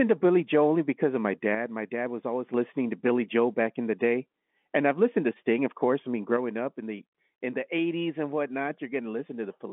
to Billy Joel only because of my dad. My dad was always listening to Billy Joel back in the day, and I've listened to Sting, of course. I mean, growing up in the in the '80s and whatnot, you're going to listen to the